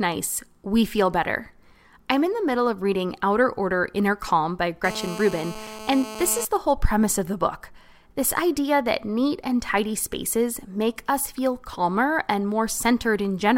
nice, we feel better. I'm in the middle of reading Outer Order Inner Calm by Gretchen Rubin, and this is the whole premise of the book. This idea that neat and tidy spaces make us feel calmer and more centered in